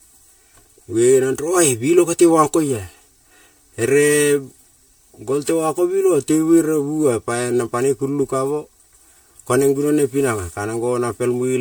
muge geniong rong oee biloko te kangkoia, ere golte mangko biloko tel vere vua-a pa-e nang panoi kulung ka-mo ko neng gunone pinang-a ko nang gonang pel mueleng